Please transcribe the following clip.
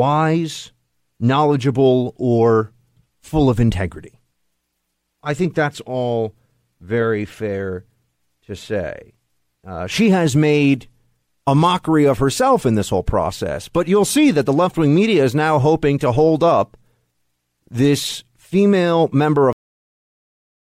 wise, knowledgeable, or full of integrity. I think that's all very fair to say. Uh, she has made a mockery of herself in this whole process, but you'll see that the left wing media is now hoping to hold up this female member of